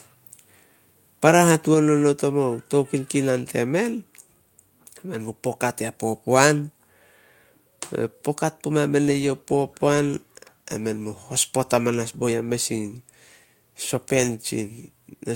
Para hatuan o nouh tomo tou kinkinan temen, ai men mu pokat ya popoan, pokat puma men eyouh popoan ai men mu hos pot amanas bo ya mes in sopan tsi